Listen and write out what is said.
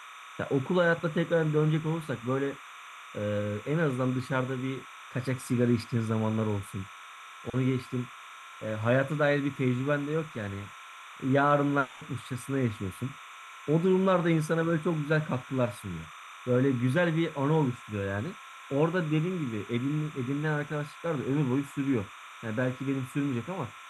Ya okul hayatta tekrar dönecek olursak böyle e, en azından dışarıda bir kaçak sigara içtiğin zamanlar olsun. Onu geçtim. E, hayata dair bir tecrüben de yok yani. Yarınlar yokmuşçasına yaşıyorsun. O durumlarda insana böyle çok güzel katkılar sunuyor. Böyle güzel bir anı oluşturuyor yani. Orada dediğin gibi edin, edinilen arkadaşlıklar da ömür boyu sürüyor. Yani belki benim sürmeyecek ama